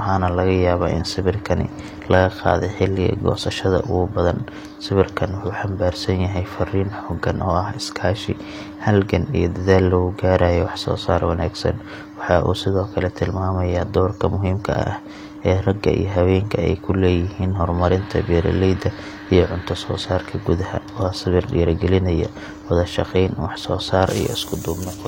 waxaana laga yaabaa in sawirkani laga qaaday xilliga goosashada ugu badan. Sawirkan wuxuu xambaarsan yahay fariin xooggan oo ah iskaashi, halgan iyo dadaal lagu gaarayo wax-soo-saar wanaagsan. Waxa uu sidoo kale tilmaamayaa doorka muhiimka ah ee ragga iyo haweenka ay ku leeyihiin horumarinta beeraleyda iyo cunto-soo-saarka gudaha. Waa sawir dhiirrigelinaya wada shaqeyn, wax-soo-saar, iyo isku duubni